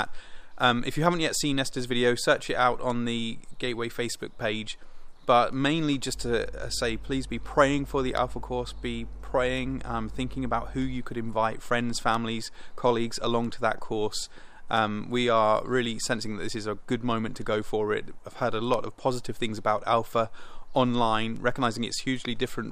Um, if you haven't yet seen Esther's video, search it out on the Gateway Facebook page but mainly just to uh, say please be praying for the Alpha Course, be praying, um, thinking about who you could invite friends, families, colleagues along to that course. Um, we are really sensing that this is a good moment to go for it. I've heard a lot of positive things about Alpha online, recognizing it's hugely different